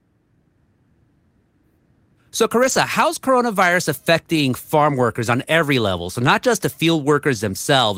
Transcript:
So, Carissa, how's coronavirus affecting farm workers on every level? So, not just the field workers themselves,